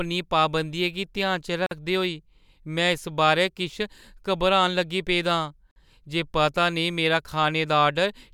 अपनियें पाबंदियें गी ध्यान च रखदे होई, में इस बारै किश घबरान लगी पेदा आं जे पता नेईं मेरा खाने दा ऑर्डर